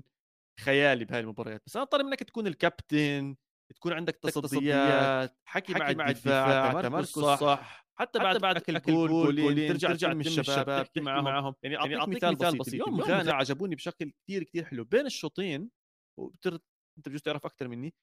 خيالي بهاي المباريات بس انا طالب منك تكون الكابتن تكون عندك تصديات حكي مع الدفاع تمركز صح حتى بعد اكل جول جولين ترجع تلم الشباب تحكي معهم يعني اعطيك مثال بسيط اليوم غانا عجبوني بشكل كثير كثير حلو بين الشوطين وبتر... انت بجوز تعرف اكثر مني